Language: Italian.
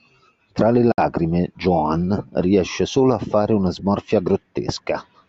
Tra le lacrime Johann riesce solo a fare una smorfia grottesca.